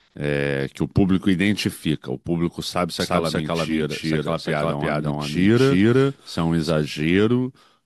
é, que o público identifica. O público sabe se aquela mentira, se aquela piada é uma mentira, se é um exagero,